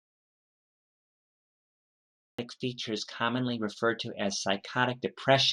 features-commonly referred to as "psychotic